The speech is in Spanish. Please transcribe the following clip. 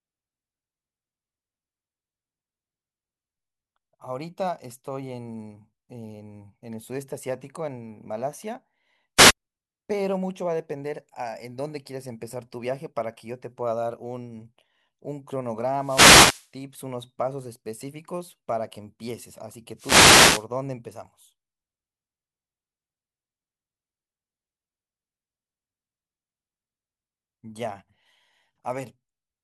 Ahorita estoy en, en, en el sudeste asiático, en Malasia, pero mucho va a depender a- en dónde quieres empezar tu viaje para que yo te pueda dar un, un cronograma, unos tips, unos pasos específicos para que empieces. Así que tú dime por dónde empezamos. Ya. A ver.